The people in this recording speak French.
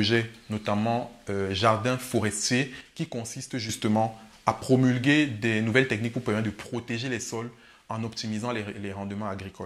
projet, notamment euh, Jardin forestier, qui consiste justement à promulguer des nouvelles techniques pour permettre de protéger les sols en optimisant les, rendements agricoles.